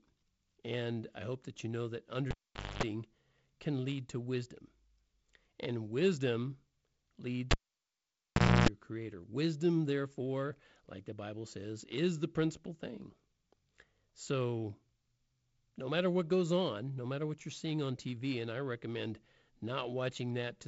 And I hope that you know that understanding can lead to wisdom. And wisdom leads your Creator. Wisdom, therefore, like the Bible says, is the principal thing. So, no matter what goes on, no matter what you're seeing on TV, and I recommend not watching that to